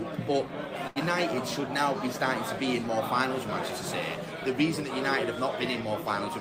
but United should now be starting to be in more finals with Manchester City. The reason that United have not been in more finals with